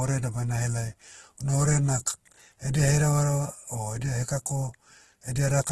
orea da baina helai, una orea na k- edia hereva hereva, o edia hekako, edia raka